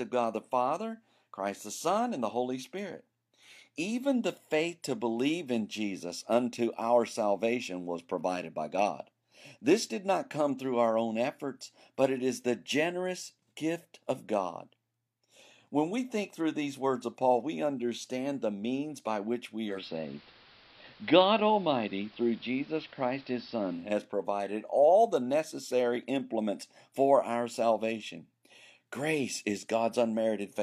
of God the Father, Christ the Son, and the Holy Spirit. Even the faith to believe in Jesus unto our salvation was provided by God. This did not come through our own efforts, but it is the generous gift of God. When we think through these words of Paul, we understand the means by which we are saved. God Almighty, through Jesus Christ, His Son, has provided all the necessary implements for our salvation. Grace is God's unmerited